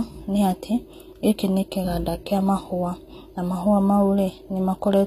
nĩ atĩ gĩkĩ nĩ kĩganda kĩa mahũa, na mahũa maũ nĩ makoretwo